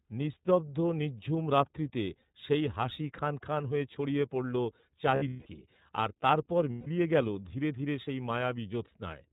নিস্তব্ধ নিঝঝুম রাত্রীতে সেই হাসি খান খান হয়ে ছড়িয়ে পড়লো চারিদিকে আর তারপর মিলিয়ে গেলো ধীরে ধীরে সেই মায়াবী জ্যোস্নায়